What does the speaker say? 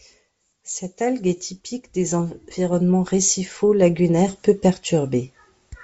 Cette algue est typique des environnements récifaux lagunaires peu perturbés.